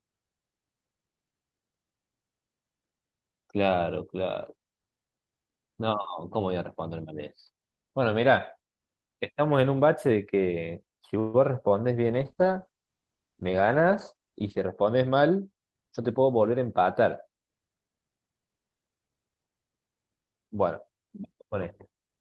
Claro, claro. No, ¿cómo voy a responder mal eso? Bueno, mira, Estamos en un bache de que si vos respondes bien esta, me ganas, y si respondes mal, yo te puedo volver a empatar. Bueno, con esto.